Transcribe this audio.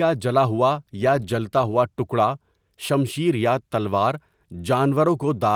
کا جلا ہوا یا جلتا ہوا ٹکڑا، شمشیر یا تلوار، جانوروں کو